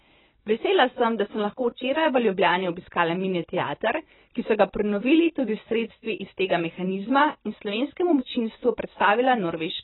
Vesela sem, da sem lahko včeraj v Ljubljani obiskala Mini teater, ki so ga prenovili tudi s sredstvi iz tega mehanizma, in slovenskemu občinstvu predstavila norveški